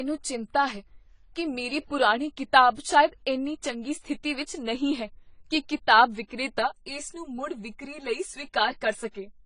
ਮੈਨੂੰ ਚਿੰਤਾ ਹੈ ਕੀ ਮੇਰੀ ਪੁਰਾਣੀ ਕਿਤਾਬ ਸ਼ਾਇਦ ਇੰਨੀ ਚੰਗੀ ਸਥਿਤੀ ਵਿੱਚ ਨਹੀਂ ਹੈ ਕੀ ਕਿਤਾਬ ਵਿਕਰੇਤਾ ਇਸ ਨੂੰ ਮੁੜ ਵਿਕਰੀ ਲਈ ਸਵੀਕਾਰ ਕਰ ਸਕੇ।